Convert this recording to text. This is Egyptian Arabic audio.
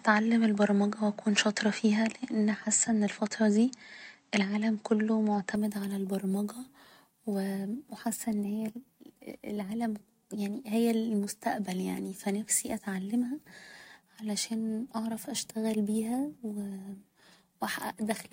أتعلم البرمجة و أكون شاطرة فيها لان حاسة ان الفترة دي العالم كله معتمد على البرمجة و حاسة ان هي ال ال العالم يعني هي المستقبل يعني ف نفسي أتعلمها عشان اعرف اشتغل بيها و أحقق دخل